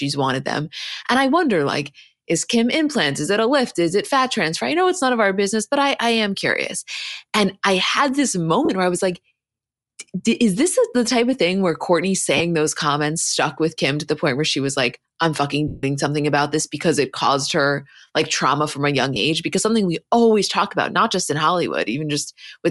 she's wanted them. And I wonder, like, is Kim implants? Is it a lift? Is it fat transfer? I know it's none of our business, but I, I am curious. And I had this moment where I was like, is this the type of thing where Kourtney saying those comments stuck with Kim to the point where she was like, I'm fucking doing something about this because it caused her like trauma from a young age? Because something we always talk about, not just in Hollywood, even just with